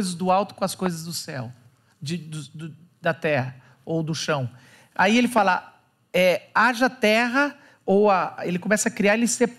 coisas do alto com as coisas do céu, de, do, do, da terra ou do chão. Aí ele fala, é, haja terra, ou a, ele começa a criar, ele